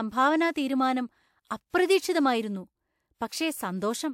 സംഭാവനാതീരുമാനം അപ്രതീക്ഷിതമായിരുന്നു, പക്ഷേ സന്തോഷം.